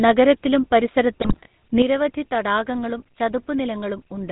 നഗരത്തിലും പരിസരത്തും നിരവധി തടാകങ്ങളും ചതുപ്പുനിലങ്ങളും ഉണ്ട്.